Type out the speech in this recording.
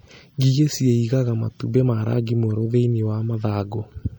Ngigĩ ciĩigaga matumbĩ ma rangi mwerũ thĩiniĩ wa mathangũ.